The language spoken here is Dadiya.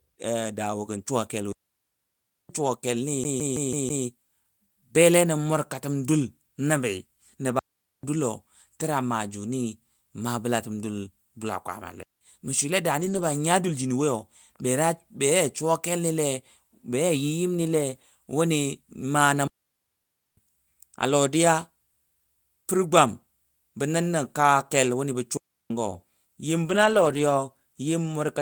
daawo gən suwa keLwoi, suwa KeLni, beLe nə murkatəm duL nəba murkaduLo, tə da maa junt maa bəLa təm duL Bula kwaamaɨ Lei mə swiLe daani nə ba nya duL jinə woyo, be ya ja yɨ yɨm niLe wuni maa na "A Lodiya PAr gwam bə nən nə kaa keL wuni bə suwa bən go, yɨm bəna Lodiya yo, yɨm murkaɨm